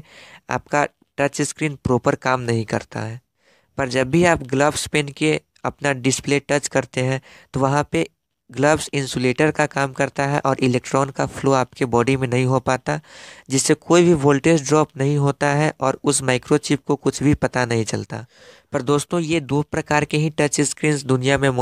आपका touch screen proper काम नहीं करता है पर जब भी आप ग्लव्स पहन के अपना डिस्प्ले टच करते हैं तो वहाँ पे ग्लव्स इंसुलेटर का काम करता है और इलेक्ट्रॉन का फ्लो आपके बॉडी में नहीं हो पाता जिससे कोई भी वोल्टेज ड्रॉप नहीं होता है और उस माइक्रोचिप को कुछ भी पता नहीं चलता पर दोस्तों ये दो प्रकार के ही टच स्क्रीन दुनिया में